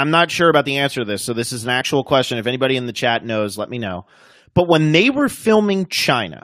I'm not sure about the answer to this, so this is an actual question. If anybody in the chat knows, let me know. But when they were filming China,